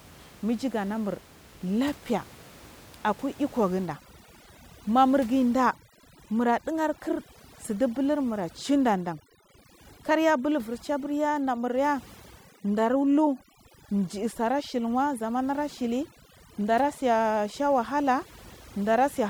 ma iju anamur labfe akugangakur mamurginda muradigakir sahdu bulurmur acidandau karya bul burcha burya namurya dira hu jij sa rashilwa zaman ashili jarasha wahala daratsi